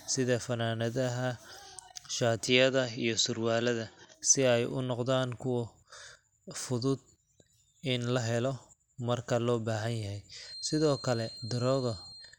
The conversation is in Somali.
sida funaanadaha, shaatiyada, iyo surwaalka, si ay u noqdaan kuwo fudud in la helo marka loo baahdo. Sidoo kale, drawer